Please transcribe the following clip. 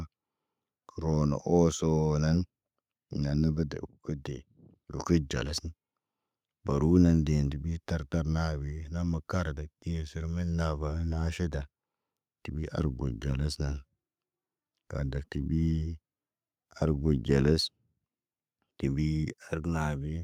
roono ooso nan. Ndor unen dee ndibiit tar tar naabe nama kaarde tiyerser min naba, naa ʃida. Ti bi al got ganas na. Kaanda tiɓii, al guɟalas, tiɓii harəb nabi.